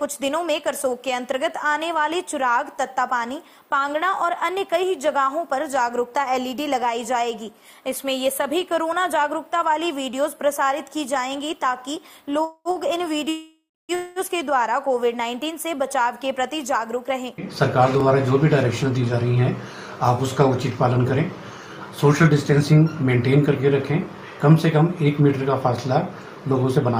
कुछ दिनों में करसोग के अंतर्गत आने वाले चुराग तत्तापानी पांगणा और अन्य कई जगहों पर जागरूकता एलईडी e लगाई जाएगी इसमें ये सभी कोरोना जागरूकता वाली वीडियोज प्रसारित की जाएंगी ताकि लोग इन वीडियोज के द्वारा कोविड नाइन्टीन से बचाव के प्रति जागरूक रहें सरकार द्वारा जो भी डायरेक्शन दी जा रही हैं आप उसका उचित पालन करें सोशल डिस्टेंसिंग मेंटेन करके रखें कम से कम एक मीटर का फासला लोगों से बना